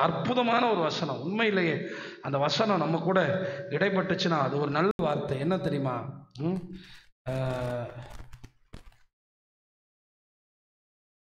அற்புதமான ஒரு வசனம் உண்மையிலேயே அந்த வசனம் நம்ம கூட இடைப்பட்டுச்சுன்னா அது ஒரு நல்ல வார்த்தை என்ன தெரியுமா